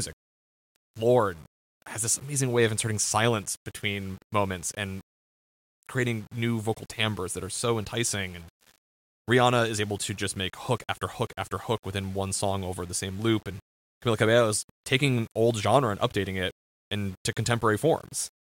music. Lorde has this amazing way of inserting silence between moments and creating new vocal timbres that are so enticing and Rihanna is able to just make hook after hook after hook within one song over the same loop, and Camila Cabello is taking an old genre and updating it into contemporary forms.